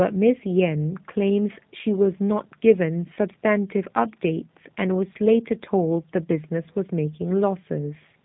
but miss Yen claims she was not given substantive updates and was later told the business was making losses